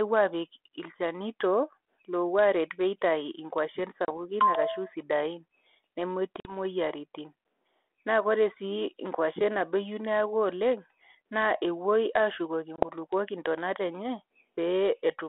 nepuo apik ilchanito lopuo aret pitayi inkuashen sapukin arashu isidain nemetii imoyiaritin naa kore sii inkuashen nabo eyieu neeku oleng naa epuoi ashukoki inkulupuok intonat enye pee etum